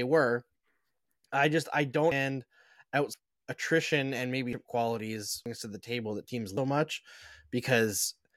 were. I just I don't understand outside attrition and maybe leadership qualities brings to the table that teams so much because